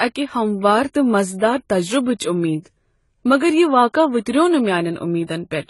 اکہ ہموار تہٕ مزٕ دار تجربچ امید، مگر یہ واقعہٕ وُتریو نہٕ میانین امیدن پیٹھ،